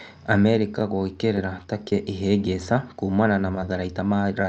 Amerika gũĩkĩrĩra Takĩ ihĩngica kuumana na matharaita ma